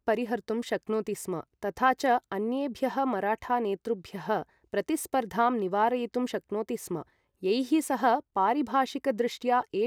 परिहर्तुं शक्नोति स्म, तथा च अन्येभ्यः मराठा नेतृभ्यः प्रतिस्पर्धां निवारयितुं शक्नोति स्म, यैः सह पारिभाषिकदृष्ट्या